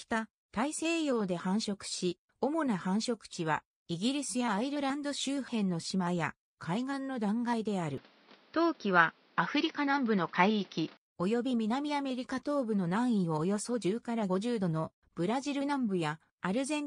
北、大西洋で繁殖し、主な繁殖地はイギリスやアイルランド周辺の島や海岸の断崖である。冬季はアフリカ南部の海域、及び南アメリカ東部の南位をおよそ10から50度のブラジル南部やアルゼン